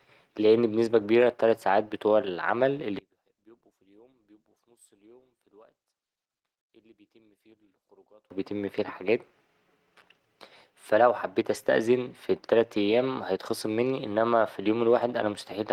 لأن بنسبة كبيرة التلت ساعات بتوع العمل اللي بيبقوا في اليوم بيبقوا في نص اليوم في الوقت اللي بيتم فيه الخروجات وبيتم فيه الحاجات فا لو حبيت استأذن في التلت تيام هيتخصم مني إنما في اليوم الواحد أنا مستحيل